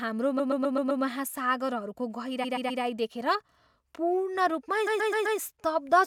हाम्रो महासागरहरूको गहिराइ देखेर पूर्ण रूपमा स्तब्ध